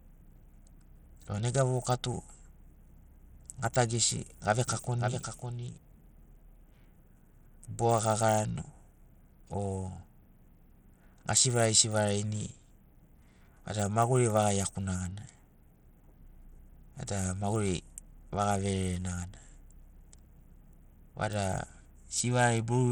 o nega vovoka tu gatagu gesi ga vekakoni bua ga garani o ga sivarai sivaraini vada maguri vaga iakuna gana vada maguri vaga vererena gana vada sivarai borurina